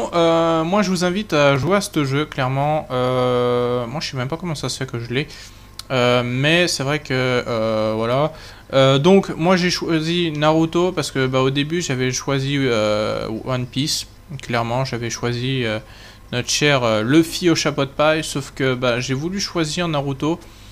Euh, moi je vous invite à jouer à ce jeu, clairement. Euh, moi je sais même pas comment ça se fait que je l'ai. Euh, mais c'est vrai que voilà. donc moi j'ai choisi Naruto parce que bah, au début j'avais choisi One Piece. Clairement j'avais choisi notre cher Luffy au chapeau de paille. Sauf que bah, j'ai voulu choisir Naruto.